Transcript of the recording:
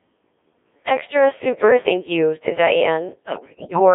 Extra super thank you to Diahan of